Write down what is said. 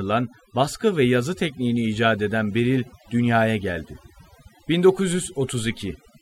anılan baskı ve yazı tekniğini icat eden Bril dünyaya geldi. 1932